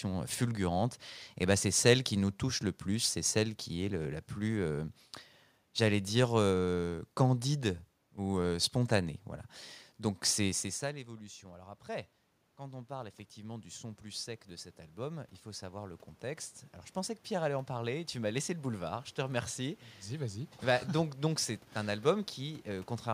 fulgurante, et eh ben c'est celle qui nous touche le plus, c'est celle qui est la plus, euh, j'allais dire, euh, candide ou euh, spontanée. Voilà. Donc c'est ça l'évolution. Alors après, quand on parle effectivement du son plus sec de cet album, il faut savoir le contexte. Alors je pensais que Pierre allait en parler, tu m'as laissé le boulevard, je te remercie. Vas-y, vas-y. Bah, donc donc c'est un album qui, euh, contrairement